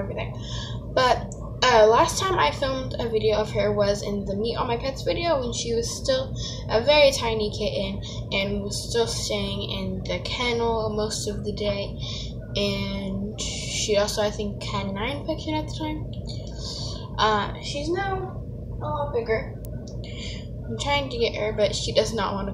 over there. But uh, last time I filmed a video of her was in the Meet All My Pets video when she was still a very tiny kitten and was still staying in the kennel most of the day. And she also, I think, had nine infection at the time. Uh, she's now a lot bigger. I'm trying to get her, but she does not want to